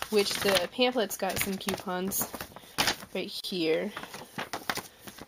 which the pamphlet's got some coupons right here.